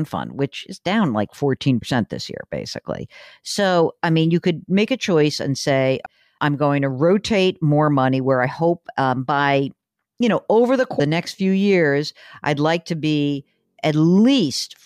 fund, which is down like 14 percent this year, basically. So I mean, you could make a choice and say, I'm going to rotate more money where I hope um, by you know over the course the next few years, I'd like to be at least